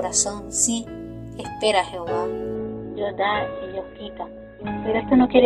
corazón. Sí, espera Jehová. Dios da y Dios quita. Pero esto no quiere